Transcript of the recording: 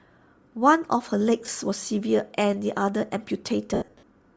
one of her legs was severed and the other amputated